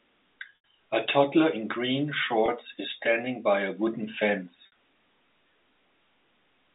A toddler in green shorts is standing by a wooden fence.